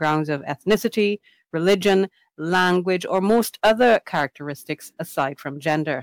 grounds of ethnicity, religion, language, or most other characteristics aside from gender.